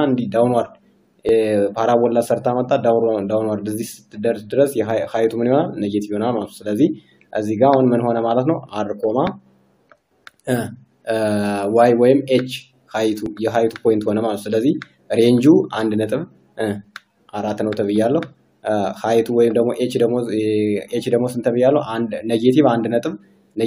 እንዲ ዳውንዋርድ ፓራቦላ ሰርታ መጣ ዳውንዋርድ እዚህ ስትደርስ ድረስ ሀይቱ ምን ይሆናል ኔጌቲቭ ይሆናል ማለት ስለዚህ እዚህ ጋር አሁን ምን ሆነ ማለት ነው አር ኮማ ዋይ ወይም ኤች ሀይቱ የሀይቱ ፖይንት ሆነ ማለት ስለዚህ ሬንጁ አንድ ነጥብ አራት ነው ተብያለሁ። ሀይቱ ወይም ደግሞ ኤች ደግሞ ኤች ደግሞ ስንት ተብያለሁ? ኔጌቲቭ አንድ ነጥብ